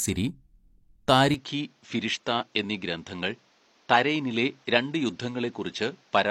നാസിരി, താരിഖീ ഫിരിഷ്ത എന്നീ ഗ്രന്ഥങ്ങൾ തരൈനിലെ രണ്ട് യുദ്ധങ്ങളെക്കുറിച്ച്